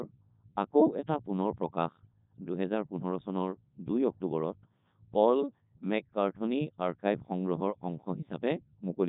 আকৌ এটা পুনৰ প্ৰকাশ ২০১৫ চনৰ ২ অক্টোবৰত পল মেককাৰ্থনী আৰ্কাইভ সংগ্ৰহৰ অংশ হিচাপে মুকলি